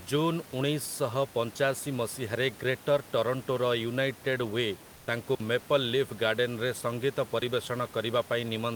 June ଉଣେଇଶ ଶହ ପଞ୍ଚାଶି ମସିହାରେ ଗ୍ରେଟର୍ ଟରୋଣ୍ଟୋର ୟୁନାଇଟେଡ୍ ୱେ ତାଙ୍କୁ ମେପଲ୍ ଲିଫ୍ ଗାର୍ଡେନ୍‌ରେ ସଙ୍ଗୀତ ପରିବେଷଣ କରିବା ପାଇଁ